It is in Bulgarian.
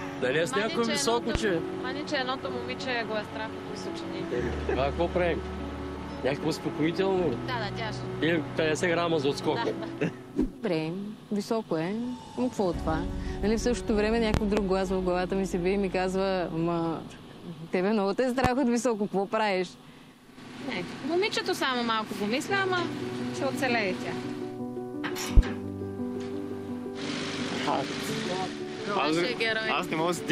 Дали е с някой високо, че... Мани, че едното момиче е го е страх от сочини. Това какво правим? Някакво успокоително? Да, да, тя ще. Или 50 грама за отскок. Да. Добре, високо е. Но какво от това? Нали, в същото време някакъв друг глас в главата ми се бие и ми казва, ма, тебе много те е страх от високо, какво правиш? Не, момичето само малко го мисля, ама ще оцелее тя. Аз, аз не мога да се